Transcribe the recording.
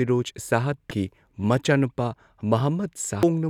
ꯐꯤꯔꯨꯖ ꯁꯥꯍ ꯇꯨꯘꯂꯨꯛꯀꯤ ꯃꯆꯥꯅꯨꯄꯥ, ꯃꯨꯍꯝꯃꯗ ꯁꯥꯍꯒ ꯐꯣꯡꯅ